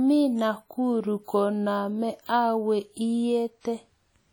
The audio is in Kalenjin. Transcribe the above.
Nakuru koname awe inyete?